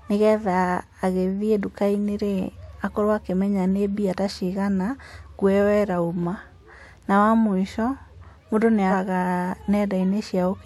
nĩgetha agĩthiĩ duka-inĩ rĩ akorwo akĩmenya nĩ nguo ta cigana nguo ĩyo ĩrauma, na wa mũico mũndũ nĩ aroraga nenda-inĩ cia